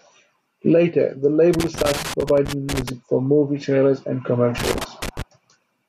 Later, the label started providing music for movie trailers and commercials.